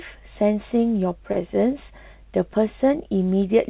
sensing your presence the person immediately